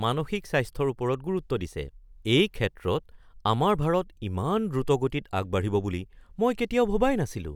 মানসিক স্বাস্থ্যৰ ওপৰত গুৰুত্ব দিছে! এই ক্ষেত্ৰত আমাৰ ভাৰত ইমান দ্ৰুতগতিত আগবাঢ়িব বুলি মই কেতিয়াও ভবাই নাছিলো।